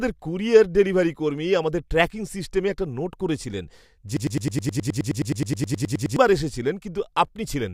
courier delivery কর্মী আমাদের tracking সিস্টেমে একটা নোট করেছিলেন যে, তিনবার এসেছিলেন, কিন্তু আপনি ছিলেন